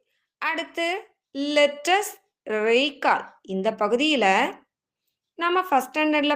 அடுத்து லெட்டஸ் ரெய்கால் இந்த பகுதியில் நம்ம ஃபஸ்ட் ஸ்டாண்டர்டில்